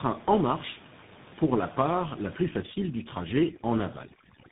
train en marche pour la part la plus facile du trajet en aval.